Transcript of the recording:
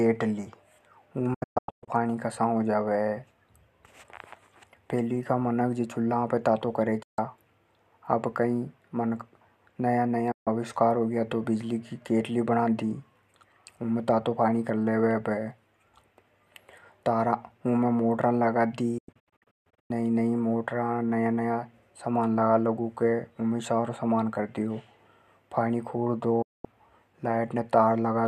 केतली। उमे तातो पानी कसा हो जावे। फैली का तो चूल्हा पे करे चा तातो, अबे नवा-नवा आविष्कार हो गया। अब केतली में तार लगा